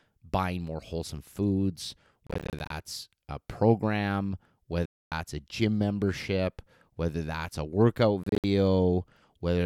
buying more wholesome foods, whether that's a program, whether that's a gym membership, whether that's a workout video, whether